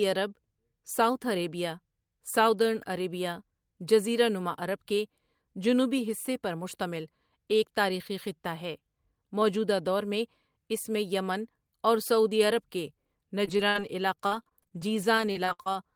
عرب south Arabia southern Arabia جزیرہ نما عرب کے جنوبی حصے پر مشتمل ایک تاریخی خطہ ہے موجودہ دور میں اس میں یمن اور سعودی عرب کے نجران علاقہ، جیزان علاقہ